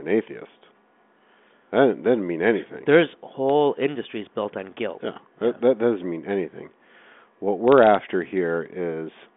an atheist. That doesn't, doesn't mean anything. There's whole industries built on guilt. Yeah, yeah. That, that doesn't mean anything. What we're after here is